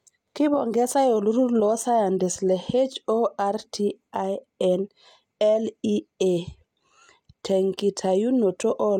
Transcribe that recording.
Keipongesai olturur loo sayantist le HORTINLEA tenkitayunoto